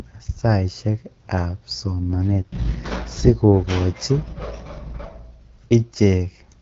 saishekab somanet sikokochi ichek